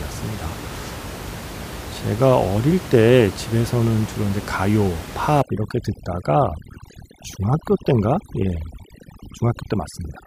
제가 어릴 때 집에서는 주로 이제 가요, 팝 이렇게 듣다가 중학교 때인가 예 중학교 때 맞습니다.